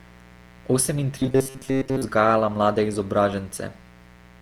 Osemintrideset let je vzgajala mlade izobražence.